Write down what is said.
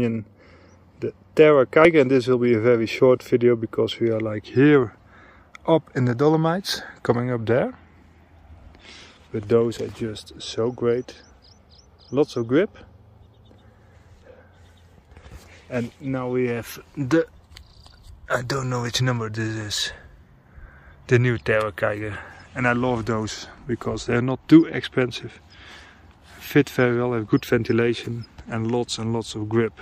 the Terra Kiger, and this will be a very short video because we are like here up in the Dolomites, coming up there. But those are just so great. Lots of grip. And now we have the, I don't know which number this is, the new Terra Kiger, And I love those because they're not too expensive fit very well, have good ventilation and lots and lots of grip.